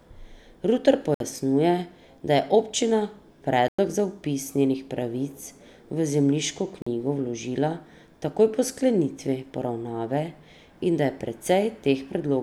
Rutar pojasnjuje, da je občina predlog za vpis njenih pravic v zemljiško knjigo vložila takoj po sklenitvi poravnave in da je precej teh predlogov